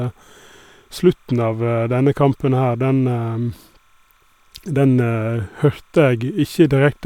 slutten av denne kampen her, den den hørte jeg ikke direkte